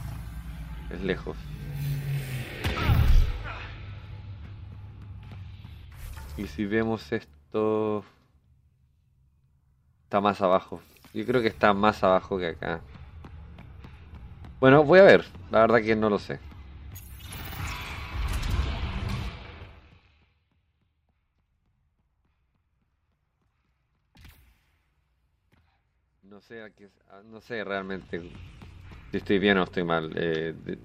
es lejos. Y si vemos esto... Está más abajo. Yo creo que está más abajo que acá. Bueno, voy a ver. La verdad que no lo sé. No sé, no sé realmente si estoy bien o estoy mal. Eh,